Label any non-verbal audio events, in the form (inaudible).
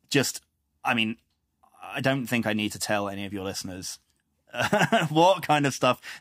just, I mean, I don't think I need to tell any of your listeners (laughs) what kind of stuff